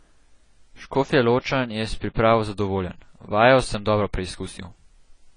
Škofjeločan je s pripravo zadovoljen: 'Vajo sem dobro preizkusil.